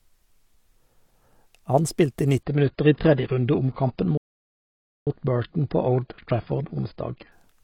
Han spilte 90 minutter i 3. runde-omkampen mot Burton på Old Trafford onsdag.